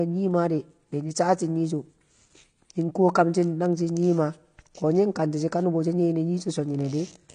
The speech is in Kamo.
nanyi maa di nyi saatin nyiso nyi nkw kamshi nagshi nyi mah ke nying kantishi ka nubu shiye e̱ nyise so teedi